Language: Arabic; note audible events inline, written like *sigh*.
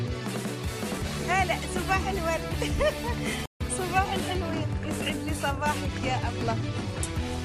لا صباح الورد *laughs* صباح الحلوين يسعد لي صباحك يا الله